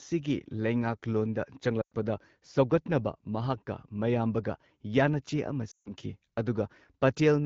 ꯂꯩꯉꯥꯛꯂꯣꯟꯗ ꯆꯪꯂꯛꯄꯗ ꯁꯧꯒꯠꯅꯕ ꯃꯍꯥꯛꯀ ꯃꯌꯥꯝꯕꯒ ꯌꯥꯅꯆꯦ ꯑꯃ ꯁꯦꯝꯈꯤ꯫ ꯑꯗꯨꯒ ꯄꯇꯦꯜꯅ